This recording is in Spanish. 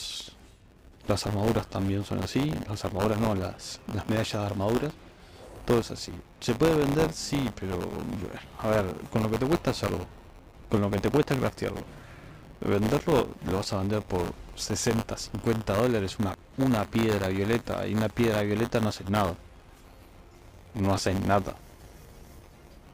más? Las armaduras también son así. Las armaduras no, las, las medallas de armaduras todo es así. ¿Se puede vender? Sí, pero a ver, con lo que te cuesta hacerlo, con lo que te cuesta craftearlo, venderlo lo vas a vender por 60, 50 dólares, una, una piedra violeta, y una piedra violeta no haces nada. No haces nada.